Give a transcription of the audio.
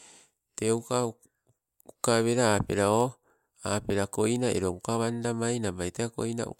teuka uka wela apela o, apela koina elo ukawanda mainaba, tei koina